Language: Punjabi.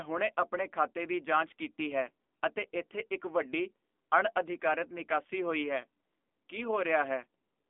ਹੁਣੇ ਆਪਣੇ ਖਾਤੇ ਦੀ ਜਾਂਚ ਕੀਤੀ ਹੈ ਅਤੇ ਇੱਥੇ ਇੱਕ ਵੱਡੀ, ਅਣਅਧਿਕਾਰਤ ਨਿਕਾਸੀ ਹੋਈ ਹੈ। ਕੀ ਹੋ ਰਿਹਾ ਹੈ?